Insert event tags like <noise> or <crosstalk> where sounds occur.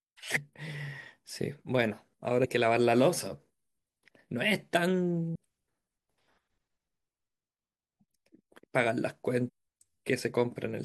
<laughs> Sí, bueno, ahora que lavar la loza. No es tan pagar las cuentas que se compra en el